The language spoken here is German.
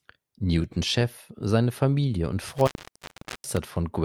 Newtons Chef, seine Familie und von